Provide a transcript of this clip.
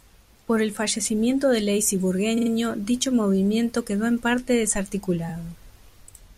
Por el fallecimiento de Leis y Burgueño dicho movimiento quedó en parte desarticulado.